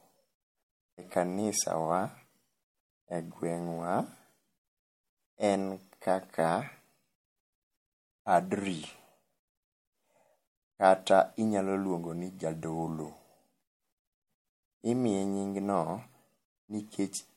e kanisawa e gwengwa en kaka padri kata inyalo luongo ni jadolo. Imiye nying no nikech